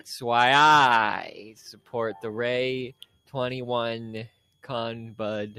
why I support the Ray 21 Con Bud.